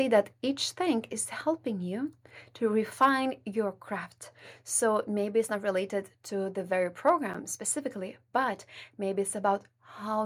that each thing is helping you to refine your craft. So maybe it's not related to the very program specifically, but maybe it's about how